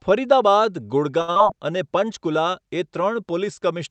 ફરીદાબાદ, ગુડગાંવ અને પંચકુલા એ ત્રણ પોલીસ